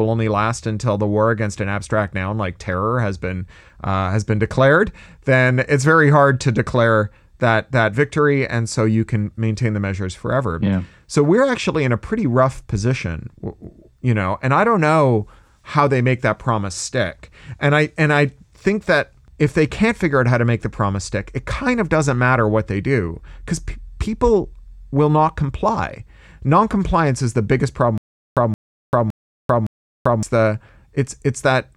will only last until the war against an abstract noun like terror has been uh, has been declared, then it's very hard to declare that that victory, and so you can maintain the measures forever. Yeah. So we're actually in a pretty rough position, you know, and I don't know how they make that promise stick, and I and I think that if they can't figure out how to make the promise stick, it kind of doesn't matter what they do because people will not comply. Noncompliance is the biggest problem the it's it's that